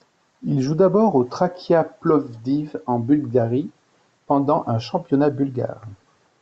Il joue d'abord au Trakia Plovdiv en Bulgarie pendant en championnat bulgare.